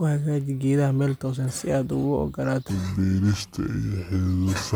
kuhagaji geedhaha meel tosan si aad ogu ogolato berista iyo xididhaha